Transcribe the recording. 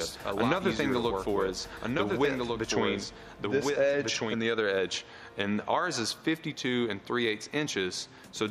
just a lot easier to work with. Another thing to look for is the width between this edge and the other edge. And ours is 52 and 3 8 inches. So